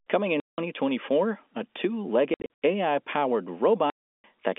Coming in 2024, a two-legged AI-powered robot that